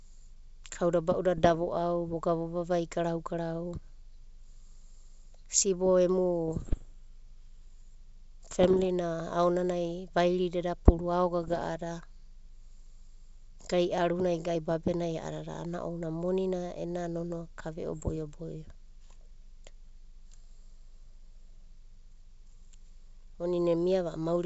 Kauda baudada da vo'au, voga vovaivai garau garau, sibo emu femli na aonanai vairida eda puru, aogaga'ada eda puru, ga arunai, gai babenai ana ounanai monina ena nonoa ka ve'o boio boio. Monina emiava a'ana maurida